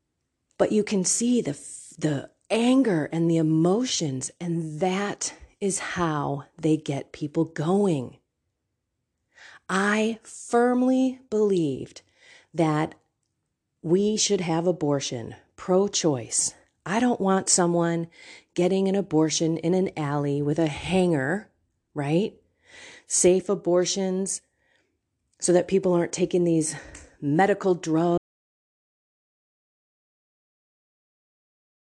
but you can see the the anger and the emotions and that is how they get people going. I firmly believed that we should have abortion, pro choice. I don't want someone getting an abortion in an alley with a hanger, right? Safe abortions so that people aren't taking these medical drugs My